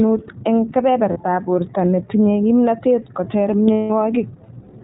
en keberatab borto netinye kimnotet koter myonwogik